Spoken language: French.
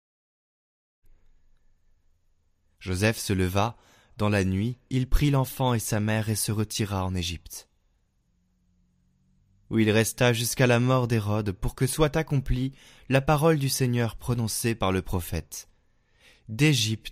le faire périr. Joseph se leva, dans la nuit, il prit l'enfant et sa mère et se retira en Égypte où il resta jusqu'à la mort d'Hérode pour que soit accomplie la parole du Seigneur prononcée par le prophète. D'Égypte